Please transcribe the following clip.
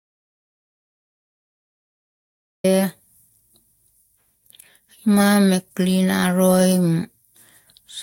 ma me klin aroi